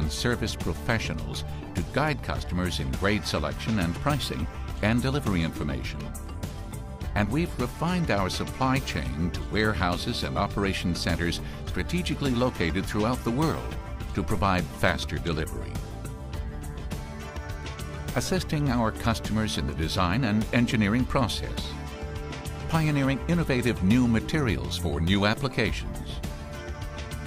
and service professionals to guide customers in grade selection and pricing and delivery information and we've refined our supply chain to warehouses and operation centers strategically located throughout the world to provide faster delivery. Assisting our customers in the design and engineering process. Pioneering innovative new materials for new applications.